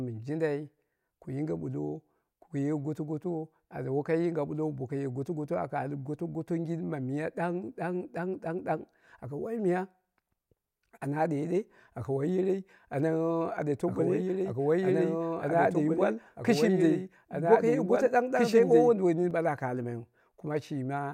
mɨn jindia ku yinge ɓullo goto goto anya wokai yinga ɓullou aka gotongin ma amiya ɗangɗang ɗang ɗang aka wai mkiya anma ade yede, aka wai miya ana ade tombele, aka woi yerei ana ade yumnbal, kɨshimi dai boko ye goto ɗang ɗang ɗang ɗang ɗang dai woi wom duwo nini waka almaiyu, kuma shima